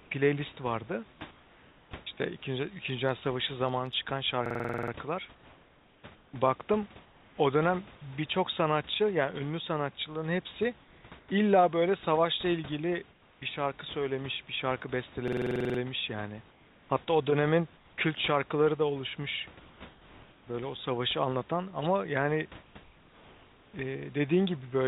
playlist vardı. İşte İkinci, İkinci Dünya Savaşı zamanı çıkan şarkılar. Baktım o dönem birçok sanatçı yani ünlü sanatçıların hepsi illa böyle savaşla ilgili bir şarkı söylemiş, bir şarkı bestelemiş yani. Hatta o dönemin kült şarkıları da oluşmuş böyle o savaşı anlatan ama yani e, dediğin gibi